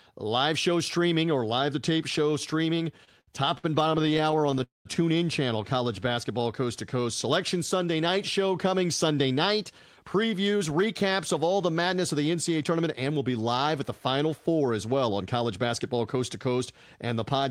Live show streaming or live the tape show streaming, top and bottom of the hour on the TuneIn channel, College Basketball Coast to Coast. Selection Sunday night show coming Sunday night previews, recaps of all the madness of the NCAA tournament, and we'll be live at the Final Four as well on college basketball coast to coast and the